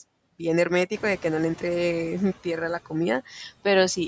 bien hermético de que no le entre tierra a la comida, pero sí,